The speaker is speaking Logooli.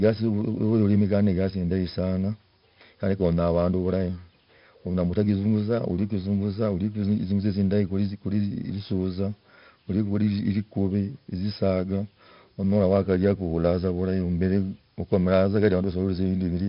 egasi ya bulimi gandi na gasi endah sana. kali ekangaa abandu bulahi. Onyala ta kezinyutza, olie kizungutza, olie tzingutza tzindah. Khuli litsiza, likubi etzisaga onyala wagalia obula tzabulah, ombili kugamala